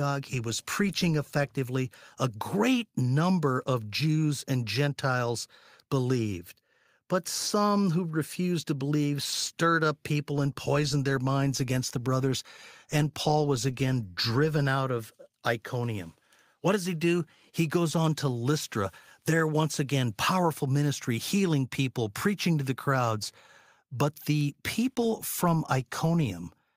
he was preaching effectively. A great number of Jews and Gentiles believed. But some who refused to believe stirred up people and poisoned their minds against the brothers, and Paul was again driven out of Iconium. What does he do? He goes on to Lystra. There, once again, powerful ministry, healing people, preaching to the crowds but the people from Iconium